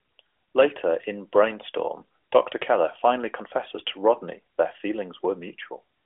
Later, in "Brainstorm", Doctor Keller finally confesses to Rodney their feelings were mutual.